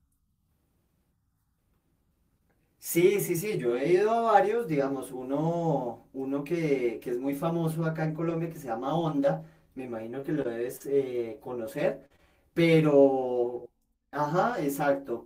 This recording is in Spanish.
Sí, sí, sí, yo he ido a varios, digamos, uno, uno que, que es muy famoso acá en Colombia que se llama Onda, me imagino que lo debes eh, conocer, pero, ajá, exacto,